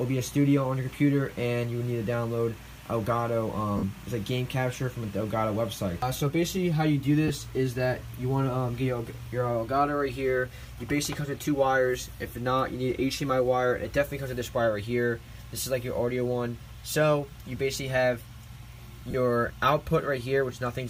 OBS Studio on your computer, and you need to download Elgato. Um, it's like game capture from the Elgato website. Uh, so basically, how you do this is that you want to um, get your, your Elgato right here. It basically comes with two wires. If not, you need an HDMI wire. It definitely comes with this wire right here. This is like your audio one. So you basically have your output right here, which nothing's